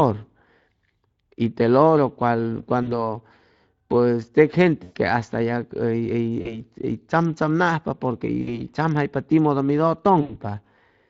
y te loro cuando cuando teg gente que hasta que yag hʉy hʉy hʉy tzamtzamnajpa porque hʉy tzamjaypa timʉdʉ mid ʉtʉŋpa